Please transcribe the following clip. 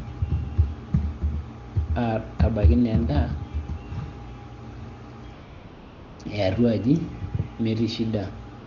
atabaki endaa eatua aajo metii shida